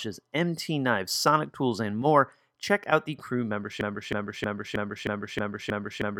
MT Knives, Sonic Tools, and more, check out the crew membership